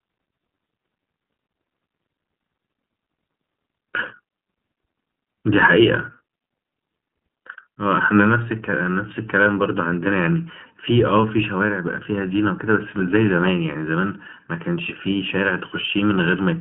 دي حقيقة اه احنا نفس الكلام نفس الكلام برضو عندنا يعني في اه في شوارع بقى فيها زينة وكده بس مش زي زمان يعني زمان ما كانش في شارع تخشيه من غير ما